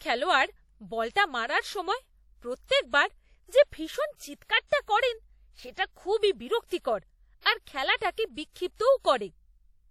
খেলোয়াড় বলটা মারার সময় প্রত্যেকবার যে ভীষণ চিৎকারটা করেন, সেটা খুবই বিরক্তিকর আর খেলাটাকে বিক্ষিপ্তও করে।